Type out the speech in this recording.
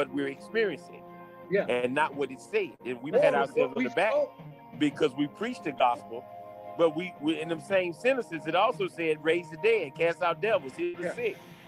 what we're experiencing, yeah, and not what it said, and we've had ourselves on the back because we preached the gospel. But we, we in the same sentences, it also said raise the dead, cast out devils, heal the yeah. sick,